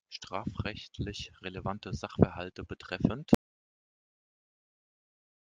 Strafrechtlich relevante Sachverhalte betreffend, urteilen.